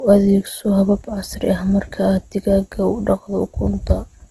U adeegso habab casri ah marka aad digaagga u dhaqdo ukunta.